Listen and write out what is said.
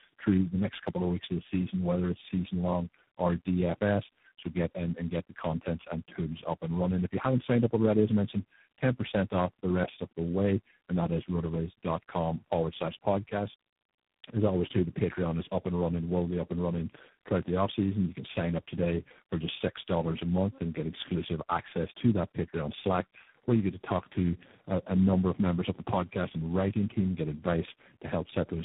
through the next couple of weeks of the season, whether it's season long or DFS. So get in and get the contents and tools up and running. If you haven't signed up already, as I mentioned, 10% off the rest of the way, and that is rotoviz.com forward slash podcast as always, too, the Patreon is up and running, will be up and running throughout the off season. You can sign up today for just six dollars a month and get exclusive access to that Patreon Slack, where you get to talk to a, a, number of members of the podcast and writing team, get advice to help set those